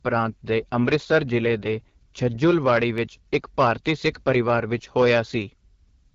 ਪ੍ਰਾਂਤ ਦੇ ਅੰਮ੍ਰਿਤਸਰ ਜ਼ਿਲ੍ਹੇ ਦੇ ਛਜੂਲਵਾੜੀ ਵਿੱਚ ਇੱਕ ਭਾਰਤੀ ਸਿੱਖ ਪਰਿਵਾਰ ਵਿੱਚ ਹੋਇਆ ਸੀ।